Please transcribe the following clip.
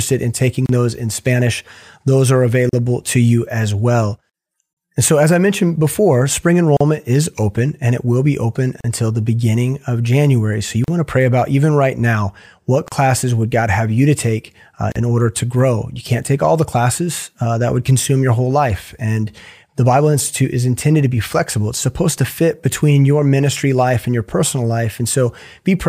in taking those in Spanish, those are available to you as well. And so, as I mentioned before, spring enrollment is open and it will be open until the beginning of January. So, you want to pray about even right now what classes would God have you to take uh, in order to grow? You can't take all the classes, uh, that would consume your whole life. And the Bible Institute is intended to be flexible. It's supposed to fit between your ministry life and your personal life. And so be